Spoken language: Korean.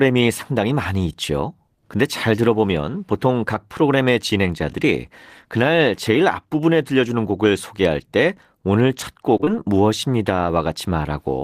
프로그램이 상당히 많이 있죠. 근데 잘 들어보면 보통 각 프로그램의 진행자들이 그날 제일 앞부분에 들려주는 곡을 소개할 때 오늘 첫 곡은 무엇입니다와 같이 말하고